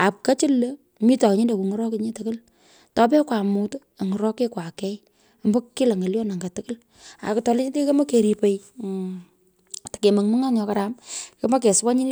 apkochi lo mito nyinde kuny’rokinyi tukwol. To opekwa mut, any’orokekwa kei ombo kila ny’olyon anga tukwol. Aku tolenyete yomoi keripoi, tokemony mong’ot nyo karam. yomoi kesuwaa nyini,